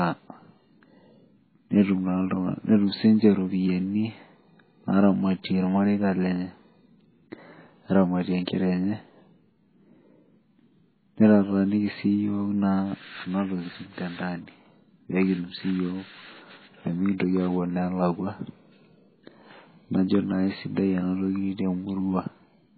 netum sii niche iropiyiani naaramatie najo naa kisidai enatoki tenamuruang'